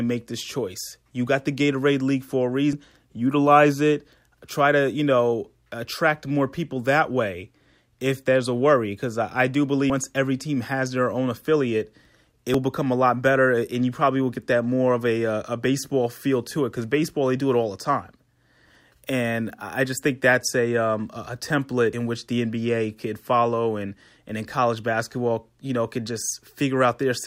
make this choice. You got the Gatorade League for a reason, utilize it, try to, you know, attract more people that way if there's a worry, because I, I do believe once every team has their own affiliate, it will become a lot better and you probably will get that more of a, a, uh, a baseball feel to it because baseball, they do it all the time. And I just think that's a um, a template in which the NBA could follow, and and in college basketball, you know, could just figure out their